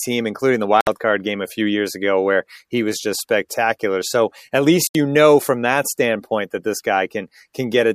team, including the wild card game a few years ago, where he was just spectacular. So at least you know from that standpoint that this guy can can get it